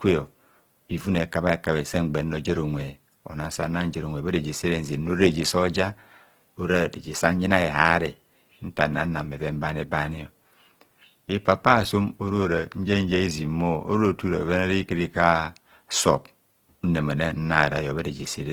hivune hekabhe hekabhe san gba nna ojer unwe ona sanna njer unwe bhare je sere nzennor ora reje so ja ora reje sayina e haa re nta nna nna bheven banibani hipapa hasum orora nje nje hezin bhor bhoven ara ikarika sub nnama nam nra rai bhare jesere,